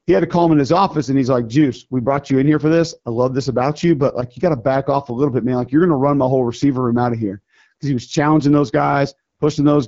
he had to call him in his office and he's like, Juice, we brought you in here for this. I love this about you, but like you got to back off a little bit, man. Like you're going to run my whole receiver room out of here because he was challenging those guys, pushing those